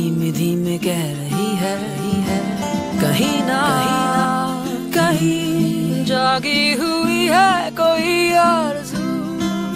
धीमे धीमे कह रही है कहीं ना कहीं जागी हुई है कोई आरज़ू